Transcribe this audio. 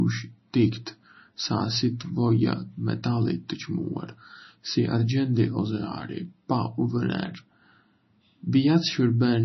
të hiqte sasi të vogla metali të çmuar, si argjendi ose ari, pa u vënë re. Vijat shërbenin